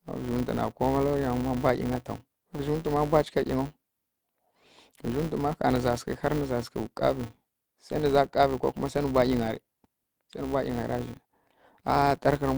nuyǝ malurin nyima mbwa ˈyinga taw gha nǝ za ghǝ nǝ za ghǝ ka vǝ swa nǝ mbwa gyinyira za nǝ mbwa ɗa na taraghǝ tǝ